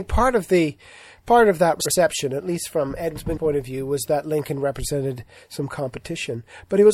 part of the part of that reception, at least from Edmund's point of view, was that Lincoln represented some competition. But it was